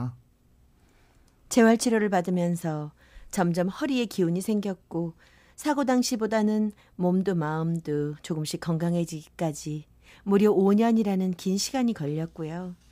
재활 치료를 받으면서 점점 허리에 기운이 생겼고 사고 당시보다는 몸도 마음도 조금씩 건강해지기까지 무려 5년이라는 긴 시간이 걸렸고요.